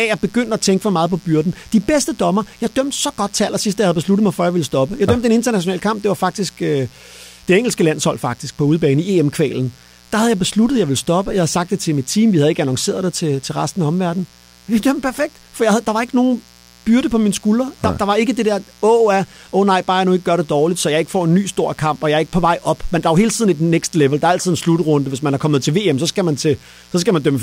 af at begynde at tænke for meget på byrden. De bedste dommer, jeg dømte så godt til sidst, da jeg havde besluttet mig for, at jeg ville stoppe. Jeg dømte ja. en international kamp, det var faktisk øh, det engelske landshold faktisk på udebane i EM-kvalen. Der havde jeg besluttet, at jeg ville stoppe. Jeg havde sagt det til mit team, vi havde ikke annonceret det til, til resten af omverdenen. Vi dømte perfekt, for jeg havde, der var ikke nogen byrde på min skulder. Der, der var ikke det der, åh, ja, oh, nej, bare jeg nu ikke gør det dårligt, så jeg ikke får en ny stor kamp, og jeg er ikke på vej op. Men der er jo hele tiden et next level. Der er altid en slutrunde. Hvis man er kommet til VM, så skal man, til, så skal man dømme